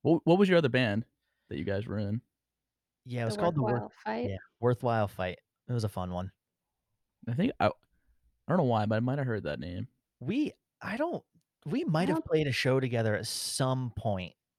What, what was your other band that you guys were in? Yeah, it was the called the Worthwhile Fight. Yeah, Worthwhile Fight. It was a fun one. I think I, I don't know why, but I might have heard that name. We I don't. We might have played a show together at some point.